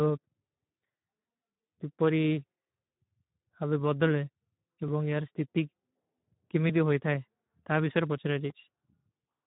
ପାଗୋ କୀମା ମୌସୋମୀ ଵିଶେରେ ପଚଲେ ଜାଈଶୀ।